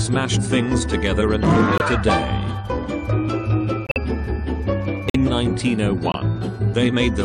smashed things together and called it a day. In 1901, they made the